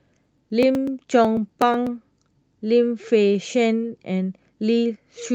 Lim Chong Pang Lim Fei Shen and Lee Shu